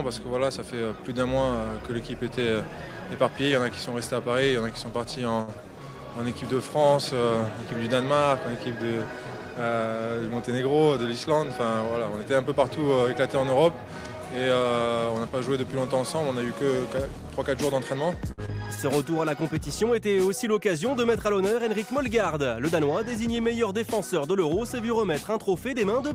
parce que voilà, ça fait euh, plus d'un mois que l'équipe était éparpillée. Il y en a qui sont restés à Paris, il y en a qui sont partis en, en équipe de France, euh, en équipe du Danemark, en équipe euh, du Monténégro, de l'Islande. Enfin on était un peu partout euh, éclatés en Europe. Et on n'a pas joué depuis longtemps ensemble, on n'a eu que 3-4 jours d'entraînement. Ce retour à la compétition était aussi l'occasion de mettre à l'honneur Henrik Molgaard. Le Danois, désigné meilleur défenseur de l'Euro, s'est vu remettre un trophée des mains de